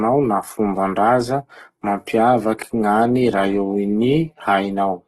na fomban-draza mampiavaky gn'any Royaume-Uni hainao?